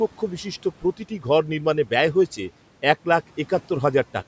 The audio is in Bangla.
কক্ষ বিশিষ্ট প্রতিটি ঘর নির্মাণে ব্যয় হয়েছে এক লাখ একাত্তর হাজার টাকা